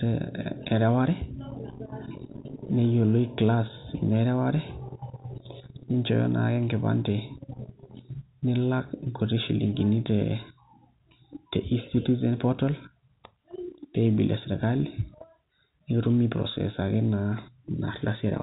ereware, neyioloi class ino ereware, ninchooyo nake enkipande nilak nkuti shilinkini te e-citizen portal, pay bill esirkali, netumi process ake naa inardasi